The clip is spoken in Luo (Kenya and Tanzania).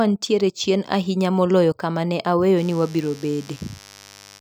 wantie chien ahinya moloyo kama ne aweyo ni wabiro bede".